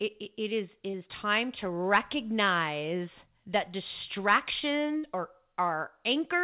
It, it, it is, is time to recognize that distractions are, are anchors